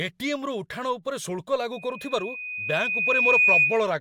ATM. ରୁ ଉଠାଣ ଉପରେ ଶୁଳ୍କ ଲାଗୁ କରୁଥିବାରୁ ବ୍ୟାଙ୍କ ଉପରେ ମୋର ପ୍ରବଳ